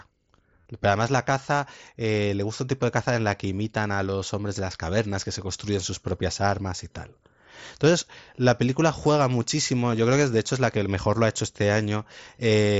Pero además la caza, eh, le gusta un tipo de caza en la que imitan a los hombres de las cavernas, que se construyen sus propias armas y tal. Entonces, la película juega muchísimo, yo creo que de hecho es la que mejor lo ha hecho este año, eh,